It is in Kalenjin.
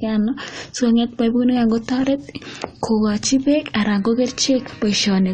sikonget baibut nikano kotaret kokachin bek anan ko kerchek baishoni